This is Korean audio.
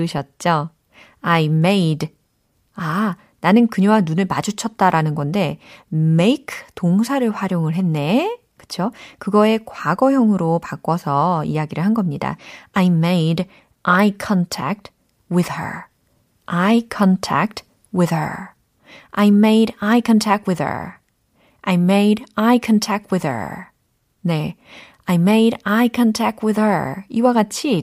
들으셨죠? I made. 아, 나는 그녀와 눈을 마주쳤다라는 건데 make 동사를 활용을 했네. 그쵸? 그거의 과거형으로 바꿔서 이야기를 한 겁니다. I made eye contact with her. eye contact with her. I made eye contact with her. I made eye contact with her. 네. I made eye contact with her. 이와 같이